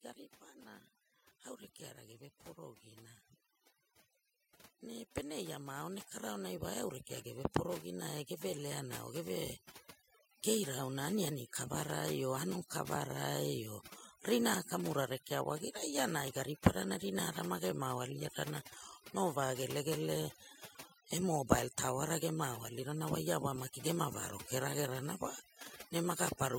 garipa na au rekeara geve porogina ge irauna aniani kavarai or ano kavarai or rina a kamura rekea wa gira ia na aiga ripa rana rinara mage ma aoali rana no va gelegele e mobile tawara gema aoali rana wa ia wa maki gema va roke rage rana wa ne maga par